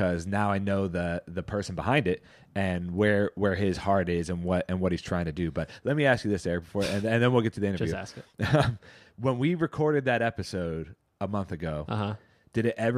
because now I know the the person behind it and where where his heart is and what and what he's trying to do. But let me ask you this, Eric, before and, and then we'll get to the interview. Just ask it. Um, when we recorded that episode a month ago, uh-huh. did it ever